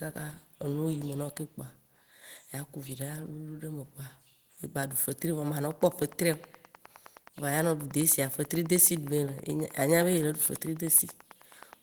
kaka enuwo yi eme vɔ keŋ kpoa, ya ku viɖe alulu kɔɖe eme kpoa egba ɖu fetri vɔe ma vɔ manɔ kpɔ fetria o vɔ anɔ ɖu desia, fetri desi ɖu ele, anya be yele ɖu fetri.